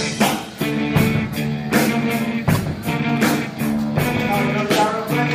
you.